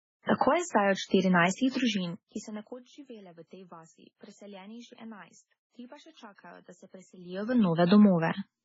Tako je zdaj od štirinajstih družin, ki so nekoč živele v tej vasi, preseljenih že enajst, tri pa še čakajo, da se preselijo v nove domove.